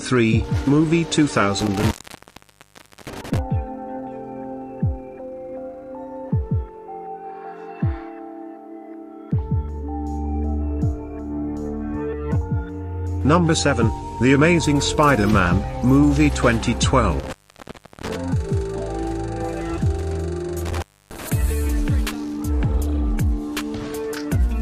3, Movie 2007. Number 7, The Amazing Spider-Man, Movie 2012.